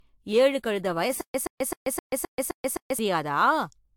ஏழு கழுத வயசாச்சு, தெரியாதா.